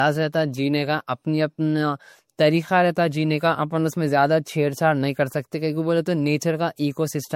رہتا جینے کا، اپنا اپنا طریقہ رہتا جینے کا۔ اپن اس میں زیادہ چھیر چھار نئیں کر سکتے، کہ کوئی بولے تو نیچر کا ایکو سسٹم